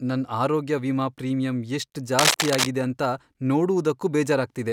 ನನ್ ಆರೋಗ್ಯ ವಿಮಾ ಪ್ರೀಮಿಯಂ ಎಷ್ಟ್ ಜಾಸ್ತಿ ಆಗಿದೆ ಅಂತ ನೋಡುವುದಕ್ಕೂ ಬೇಜಾರಾಗ್ತಿದೆ.